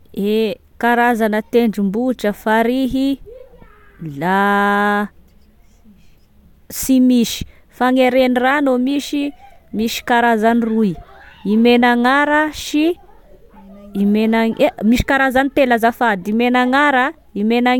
E karazana tendrombohitra farihy, la, sy misy fa gne renirano e misy, misy karazany roy i Menagnara sy i mena e, misy karazany telo azafady: i Menagnara, i